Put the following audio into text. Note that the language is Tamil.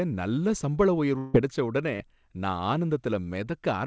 நல்ல சம்பள உயர்வும் கிடைச்ச உடனே நான் ஆனந்தத்துல மிதக்க